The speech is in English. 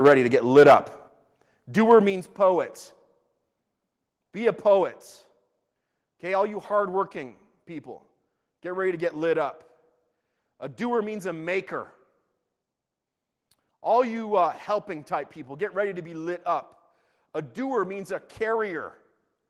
ready to get lit up. Doer means poet. Be a poet. Okay, all you hardworking people, get ready to get lit up. A doer means a maker. All you uh, helping type people, get ready to be lit up. A doer means a carrier.